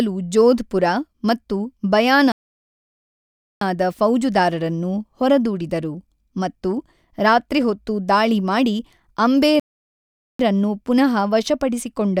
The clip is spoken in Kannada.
ಜೋಧ್‌ಪುರ ಮತ್ತು ಬಯಾನಾದ ಫೌಜುದಾರರನ್ನು ಹೊರದೂಡಿದರು ಮತ್ತು ರಾತ್ರಿಹೊತ್ತು ದಾಳಿ ಮಾಡಿ ಅಂಬೇರನ್ನು ಪುನಃ ವಶಪಡಿಸಿಕೊಂಡರು.